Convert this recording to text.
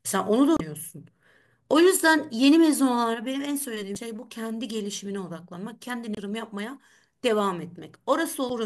sen onu da öğreniyorsun. O yüzden yeni mezun olanlara benim en söylediğim şey bu kendi gelişimine odaklanmak, kendine yatırım yapmaya devam etmek. Orası